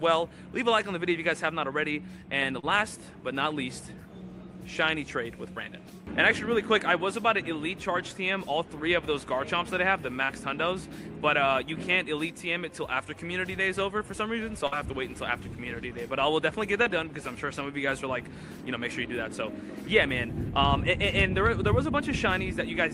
well. Leave a like on the video if you guys have not already. And last but not least, shiny trade with Brandon. And actually really quick, I was about to elite charge TM all three of those Garchomps that I have, the max Hundos, but uh, you can't elite TM until after community day is over for some reason, so I'll have to wait until after community day, but I will definitely get that done because I'm sure some of you guys are like, you know, make sure you do that. So yeah, man. Um, and, and there, there was a bunch of shinies that you guys